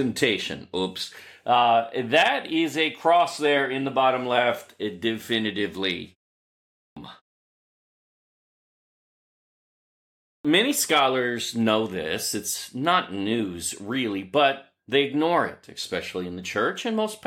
representation. Oops. Uh, that is a cross there in the bottom left, it definitively. Boom. many scholars know this. It's not news, really, but they ignore it, especially in the church, and most